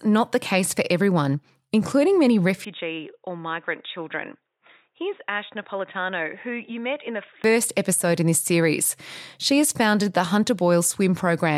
not the case for everyone, including many refugee or migrant children. Here's Ash Napolitano, who you met in the first episode in this series. She has founded the Hunter Boyle Swim Program